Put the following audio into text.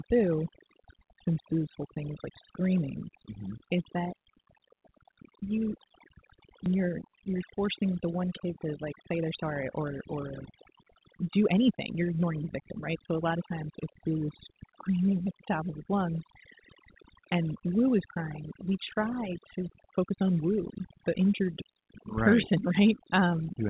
Boo, since Boo's whole thing is like screaming, mm-hmm. is that you you you're you're forcing the one kid to like say they're sorry or or do anything. You're ignoring the victim, right? So a lot of times if Boo is screaming at the top of his lungs, and Wu is crying, we try to focus on Wu, the injured right. person, right? Um, Who